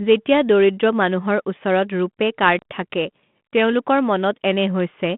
যেতিয়া দৰিদ্ৰ মানুহৰ ওচৰত ৰূপে কাৰ্ড থাকে, তেওঁলোকৰ মনত এনে হৈছে